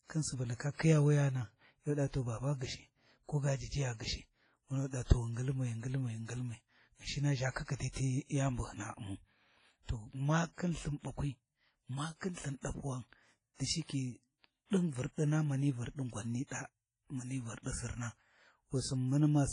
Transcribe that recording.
khin Subu ndaka khiya wuyana, yu ɗa to baba gyishi koga JiJiya gyishi, munada to ghi ngilmi ghi ngilmi ghi ngilmi, Ghinshina ʒha khikhidi ti yani bu hyina U’mau, to ma khin lthin ɓakwi, ma khin lthin ɗapuwa, da shike ɗin vurdina mani vurɗi gwan ni ɗa, mani vurdi sirna, wusin mani ma